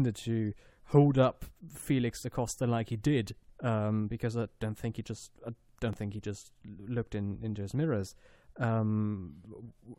to hold up Felix da Costa like he did um, because I don't think he just I don't think he just looked in into his mirrors um,